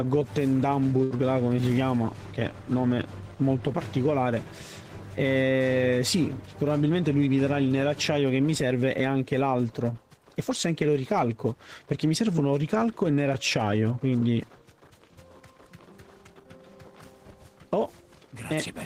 Gottendamburg, là come si chiama, che è un nome molto particolare. Eh, sì, probabilmente lui mi darà il neracciaio che mi serve e anche l'altro. E forse anche lo ricalco, perché mi servono ricalco e neracciaio, quindi Oh. Grazie, eh,